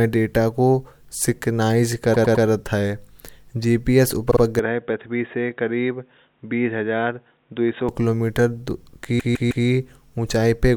डेटा को सिंक्रोनाइज करता है। जीपीएस उपग्रह पृथ्वी से करीब बीस हजार दो सौ किलोमीटर की ऊँचाई पर